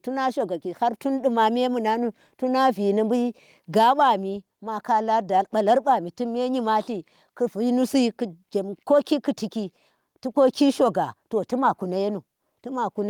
tuna shoga ki har tuu duna tuna vi nu bi ghaa ba mi tuna da babar bani tuu me nyimalti ku vinu si koki ku tiki, ti koki shoga to tima kuna yenu tuma kuna